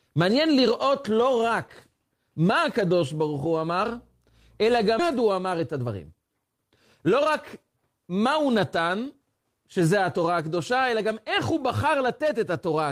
מעניין לראות לא רק מה הקדוש ברוך הוא אמר, אלא גם הוא אמר את הדברים. לא רק מה הוא נתן, שזה התורה הקדושה, אלא גם איך הוא בחר לתת את התורה